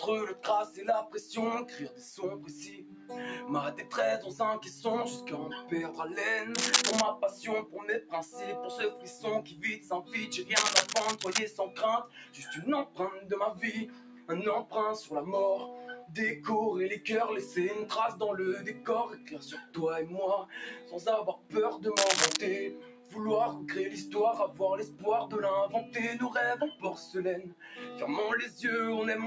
entre le trace et la pression, écrire des sons précis. Ma détresse dans un caisson jusqu'à en perdre haleine. Pour ma passion, pour mes principes, pour ce frisson qui vite s'invite. J'ai rien à vendre, soyez sans crainte. Juste une empreinte de ma vie, un emprunt sur la mort décorer les cœurs, laisser une trace dans le décor, éclair sur toi et moi, sans avoir peur de m'en vanter Vouloir créer l'histoire, avoir l'espoir de l'inventer, nos rêves en porcelaine. Fermons les yeux, on aimerait